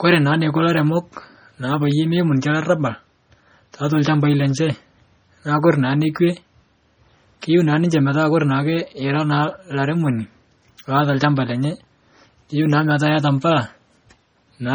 Kore naa neiko lairemok naa payie meimu ninche larabal, taatwa lchambai lenche, naa kore naa nekwe, keyeu naa ninche metaa kore naake ira naa laremoni loata lchamaba lenye, keyeu naa metaa eata mpala, naa